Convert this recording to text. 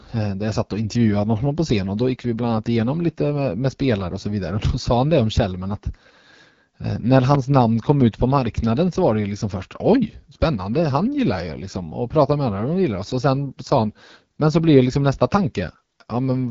Eh, där jag satt och intervjuade honom på scen och då gick vi bland annat igenom lite med, med spelare och så vidare. Och då sa han det om Kjellman att Eh, när hans namn kom ut på marknaden så var det ju liksom först oj, spännande, han gillar ju liksom och pratar med andra, de gillar oss och sen sa han men så blir ju liksom nästa tanke, ja men